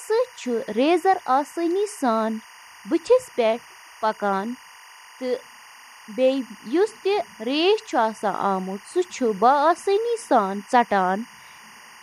مدد، لباس کم کرُن تہٕ